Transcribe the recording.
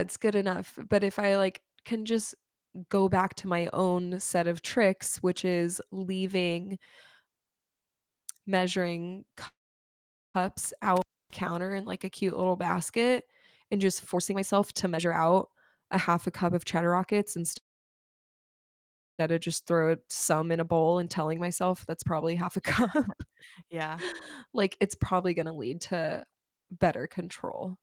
it's good enough. But if I like can just go back to my own set of tricks, which is leaving measuring cups out counter in like a cute little basket and just forcing myself to measure out a half a cup of cheddar rockets instead of just throw some in a bowl and telling myself that's probably half a cup. Yeah. like it's probably going to lead to better control,